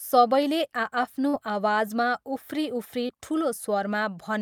सबैले आआफ्नो आवाजमा उफ्रीउफ्री ठुलो स्वरमा भन्न